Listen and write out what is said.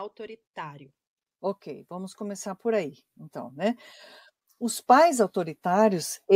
autoritário? Ok, vamos começar por aí, então, né? Os pais autoritários, eles